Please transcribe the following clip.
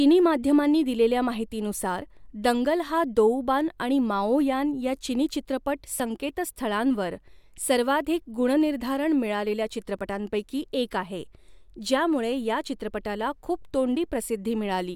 चिनी माध्यमांनी दिलेल्या माहितीनुसार, दंगल हा, दोउबान आणि माओयान या चिनी चित्रपट संकेतस्थळांवर सर्वाधिक गुणनिर्धारण मिळालेल्या चित्रपटांपैकी एक आहे ज्यामुळे या चित्रपटाला खूप तोंडी प्रसिद्धी मिळाली.